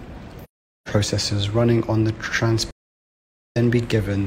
processes running on the transputer then be given